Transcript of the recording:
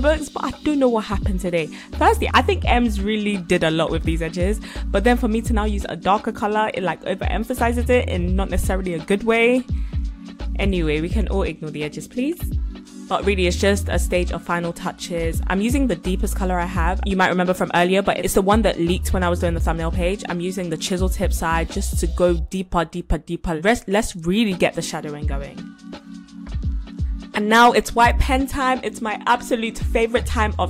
books, but I don't know what happened today. Firstly, I think Ems really did a lot with these edges, but then for me to now use a darker color, it like overemphasizes it in not necessarily a good way. Anyway, we can all ignore the edges, please but really it's just a stage of final touches. I'm using the deepest color I have. You might remember from earlier, but it's the one that leaked when I was doing the thumbnail page. I'm using the chisel tip side just to go deeper, deeper, deeper. Let's, let's really get the shadowing going. And now it's white pen time. It's my absolute favorite time of